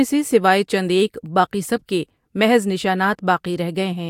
سے سوائے چند ایک باقی سب کے محض نشانات باقی رہ گئے ہیں